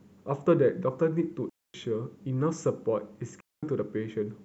after that doctor need to ensure enough support is given to the patient